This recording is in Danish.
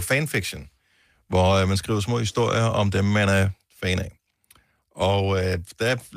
fanfiction, hvor øh, man skriver små historier om dem, man er fan af. Og øh, der